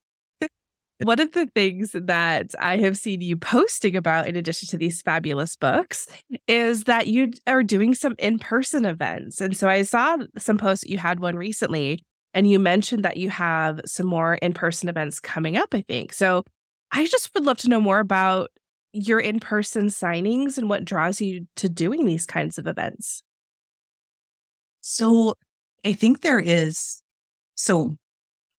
One of the things that I have seen you posting about, in addition to these fabulous books, is that you are doing some in person events. And so I saw some posts that you had one recently, and you mentioned that you have some more in person events coming up, I think. So I just would love to know more about your in person signings and what draws you to doing these kinds of events. So I think there is, so